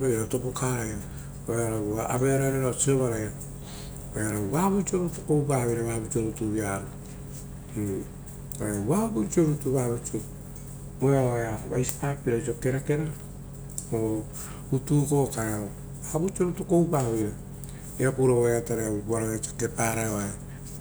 purapaiveira topukara ia oearovu oveara sovaraia, oearovu avoisio rutu koupaveira, vavoisio rutu vieaoro oa vavoisio rutu vavoi sio voeao oea vaisipapeira oisio kerakera oo utuko kare oea vavoisio rutu koupaveira viaparei voeaia taraiu vao raga osia keparaita evara